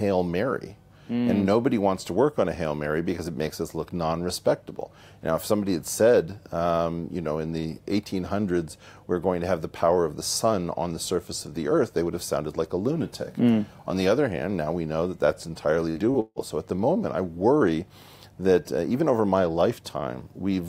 Hail Mary Mm. And nobody wants to work on a Hail Mary because it makes us look non respectable. Now, if somebody had said, um, you know, in the 1800s, we're going to have the power of the sun on the surface of the earth, they would have sounded like a lunatic. Mm. On the other hand, now we know that that's entirely doable. So at the moment, I worry that uh, even over my lifetime, we've